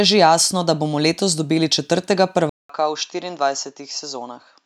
že jasno, da bomo letos dobili četrtega prvaka v štiriindvajsetih sezonah.